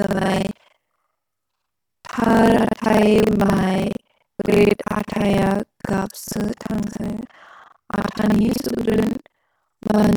जवज्। थर् अतए बहय् ब्रेद् अतएअ गप्से थन्ग्से। अत नि सुब्रुन्क्